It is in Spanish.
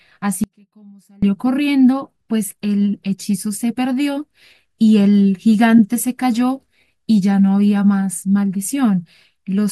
Así salió corriendo, pues el hechizo se perdió y el gigante se cayó y ya no había más maldición. Los